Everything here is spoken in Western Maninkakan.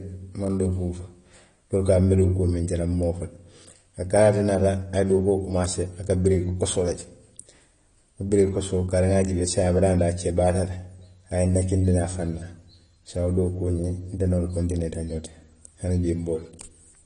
n maŋ dookuu puru ka a fo n be dookuo muŋ kela, n maŋ wo fo de kabiriŋ ate naata, a ye dookuo komaasee, a ka biriki kosoo le ke, wo biriki kosoo kbiriŋ n ŋa a juubee saayiŋ a be daamiŋ a keebaayaata le, a ye n nakindi naŋ a faŋ na saayiŋ wo dookuo ñiŋ nte niŋ wo le kontineeta ñoo ti, hani bii n be wo le la